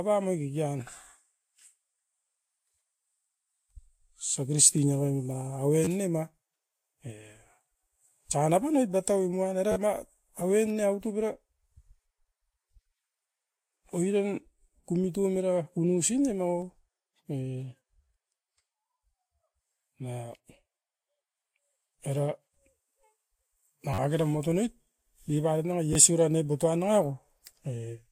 moi kikian sokin sting avaimima aven ne ma e tsan apan oit bataui muan era ma aue ne autu biro oinum kumitu e mara ua kunusi ne naua. E nia era nanga kera matun ne nipaoit nama iesu ranoit butua nangako e